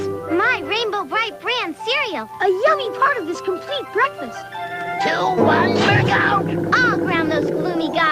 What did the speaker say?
My Rainbow Brite brand cereal, a yummy part of this complete breakfast. Two, one, make out! I'll ground those gloomy guys.